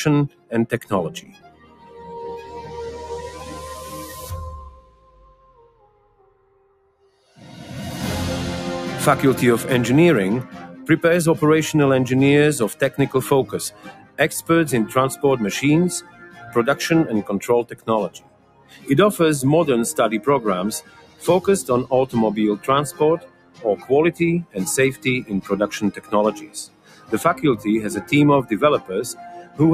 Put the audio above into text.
and technology. Faculty of Engineering prepares operational engineers of technical focus, experts in transport machines, production and control technology. It offers modern study programs focused on automobile transport or quality and safety in production technologies. The faculty has a team of developers who